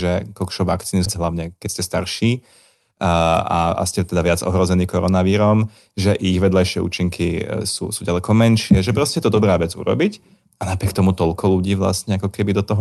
že kokšo vakcíny sú hlavne keď ste starší a, a, a ste teda viac ohrození koronavírom, že ich vedlejšie účinky e, sú, sú ďaleko menšie, že proste je to dobrá vec urobiť, a napriek tomu toľko ľudí vlastne ako keby do toho